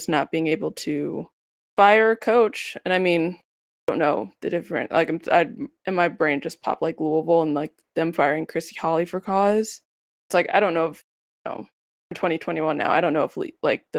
just not being able to fire a coach. And I mean, don't know the different. Like, I'm, I in my brain just popped like Louisville and like them firing Christy Holly for cause, like I don't know if know in 2021 now. I don't know if like